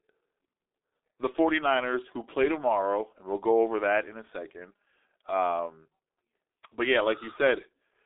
the 49ers who play tomorrow, and we'll go over that in a second. Um, but yeah, like you said,